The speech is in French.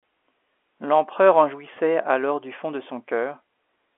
L'empereur en jouissait alors du fond de son cœur,